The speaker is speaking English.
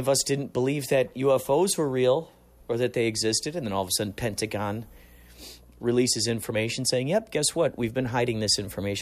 of us didn't believe that UFOs were real or that they existed, and then all of a sudden, Pentagon releases information saying, yep, guess what? We've been hiding this information.